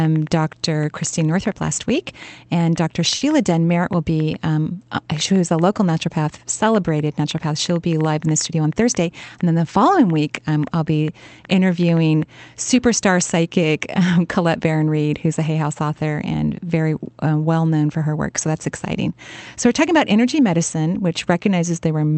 um, Dr. Christiane Northrup last week, and Dr. Sheila Den Merritt will be, um, uh, a local naturopath, celebrated naturopath. She'll be live in the studio on Thursday. And then the following week, um, I'll be interviewing superstar psychic um, Colette Baron-Reid, who's a Hay House author and very uh, well known for her work. So that's exciting. So we're talking about energy medicine, which recognizes the